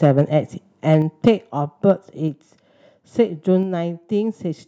seven S and date of birth is six June nineteen six